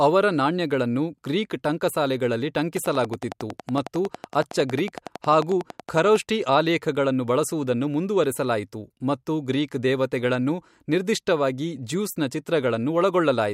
ಅವರ ನಾಣ್ಯಗಳನ್ನು ಗ್ರೀಕ್ ಟಂಕಸಾಲೆಗಳಲ್ಲಿ ಟಂಕಿಸಲಾಗುತ್ತಿತ್ತು ಮತ್ತು ಅಚ್ಚ ಗ್ರೀಕ್ ಹಾಗೂ ಖರೋಷ್ಠಿ ಆಲೇಖಗಳನ್ನು ಬಳಸುವುದನ್ನು ಮುಂದುವರೆಸಲಾಯಿತು ಮತ್ತು ಗ್ರೀಕ್ ದೇವತೆಗಳನ್ನು, ನಿರ್ದಿಷ್ಟವಾಗಿ ಜ಼್ಯೂಸ್ನ ಚಿತ್ರಗಳನ್ನು ಒಳಗೊಳ್ಳಲಾಯಿತು.